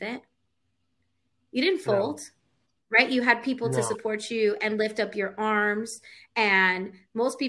it. You didn't fold, no. right? You had people no. to support you and lift up your arms. And most